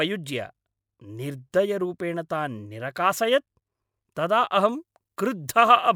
उपयुज्य निर्दयरूपेण तान् निरकासयत् तदा अहं क्रुद्धः